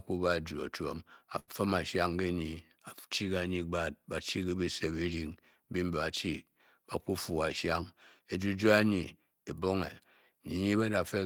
ka'ku ma juo-chwom, a-fúm a-shang ke nyi a-chi ka'nyi gbaa't ba'=chi ke byise byiring nbyi ba'chi ba'ku fu' ashang ejújuõ anyi ebonge nyike ba'da fe